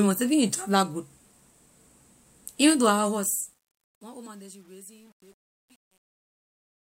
excepting he drive la goat even to our house one old ma the she raising ley pig neh soona